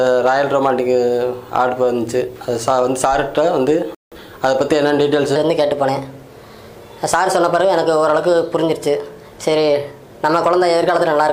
Royal ரொமான்டிக்கு add வந்துச்சு அது சா வந்து சார்கிட்ட வந்து அதை பற்றி என்னென்ன டீட்டெயில்ஸ் வந்து கேட்டு போனேன் சார் சொன்ன பிறகு எனக்கு ஓரளவுக்கு புரிஞ்சிருச்சு சரி நம்ம குழந்தை எதிர்காலத்தில் நல்லா